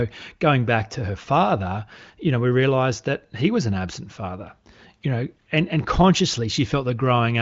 going back to her father, you know, we realized that he was an absent father, you know, and, and consciously she felt that growing